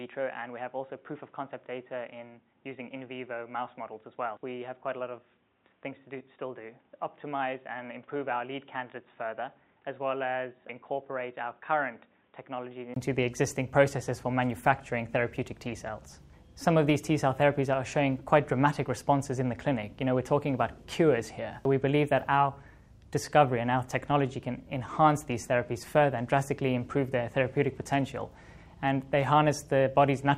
vitro and we have also proof of concept data in using in vivo mouse models as well. We have quite a lot of things to do, still do. Optimize and improve our lead candidates further as well as incorporate our current technologies into the existing processes for manufacturing therapeutic T cells. Some of these T cell therapies are showing quite dramatic responses in the clinic. You know, we're talking about cures here. We believe that our discovery and how technology can enhance these therapies further and drastically improve their therapeutic potential. And they harness the body's